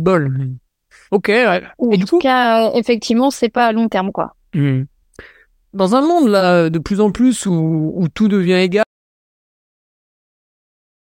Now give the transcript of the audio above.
bol. Ok. Ouais. en tout cas, effectivement, c'est pas à long terme quoi. Mmh. Dans un monde là, de plus en plus où, tout devient égal,